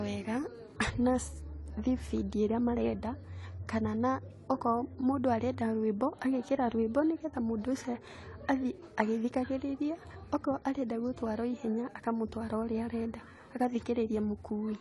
wega na thibindi marenda kana na okorwo mũndũ arenda rwĩmbo, agekĩra rwĩmbo nĩ getha mũndũ ũcio athiĩ agĩthikagĩrĩria, okorwo arenda gũtwarwo ihenya akamũtwara o ũrĩa arenda, agathikĩrĩria mũkuuo.